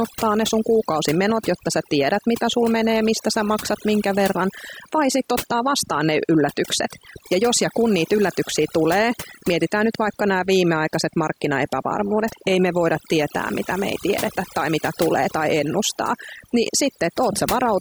ne sun kuukausimenot, jotta sä tiedät, mitä sul menee, mistä sä maksat, minkä verran, vai sitten ottaa vastaan ne yllätykset. Ja jos ja kun niitä yllätyksiä tulee, mietitään nyt vaikka nämä viimeaikaiset markkinaepävarmuudet, ei me voida tietää, mitä me ei tiedetä tai mitä tulee tai ennustaa, niin sitten, että oot sä varautunut